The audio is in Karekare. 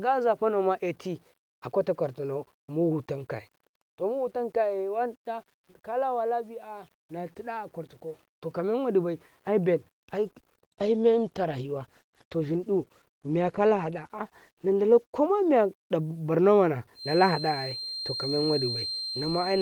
ƙwar tinau akata ƙwar tinau mufutan kau to mufutan ka aye ka la wala bi natiɗa aƙwar tikau ka men waɗibai aibenu aimen ta rayuwa to shin ƙu miyakala haɗa ahnan ɗala koma miya barno mana nala haɗa ai tokamen wadibai nama ai nan